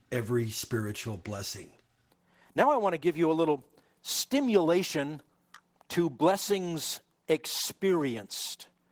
every spiritual blessing. Now, I want to give you a little stimulation to blessings experienced.